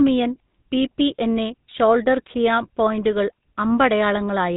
പിപിഎൻ എ ഷോൾഡർ ഖിയാം പോയിന്റുകൾ അമ്പടയാളങ്ങളായിരിക്കാം.